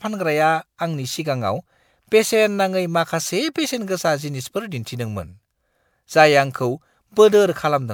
फानग्राया आंनि सिगाङाव बेसेन-नाङै माखासे बेसेनगोसा जिनिसफोर दिन्थिदोंमोन, जाय आंखौ बोदोर खालामदोंमोन!